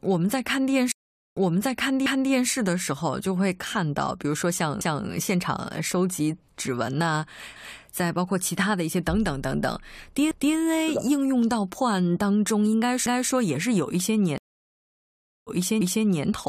我们在看电视的时候就会看到，比如说像现场收集指纹呐，再包括其他的一些等等等等，DNA 应用到破案当中，应该说也是有一些年头